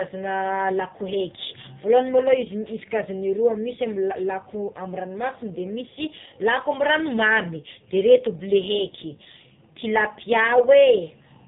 karazana lako eky voalohany maloha misy kazagny roa misy lako amigny ranomasina misy lako amigny ranomamy de reto be le heky tilapia, oé